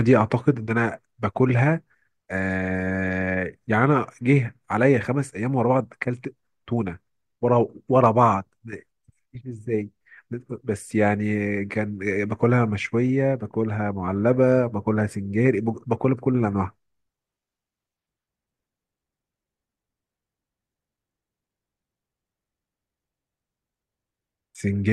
دي اعتقد ان انا باكلها آه يعني انا جه عليا خمس ايام ورا بعض اكلت تونه ورا ورا بعض مش ازاي بس يعني كان باكلها مشويه باكلها معلبه باكلها سنجاري باكلها بكل انواعها سنجاري